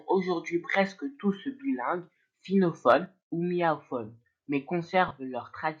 aujourd'hui presque tous bilingues, sinophones ou miaophones, mais conservent leurs